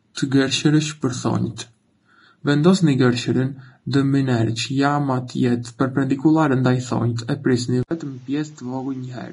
gërshërësh për thonjtë. Vendosni gërshërën ndë mënyrë që lama të jetë perpendikulare ndaj thoit e prisni vetëm një pjesë të vogël njëherësh.